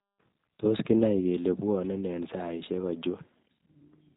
tos kinai kole buani eng saishek